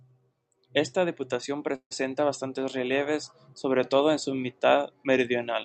Esta diputación presenta bastantes relieves, sobre todo en su mitad meridional.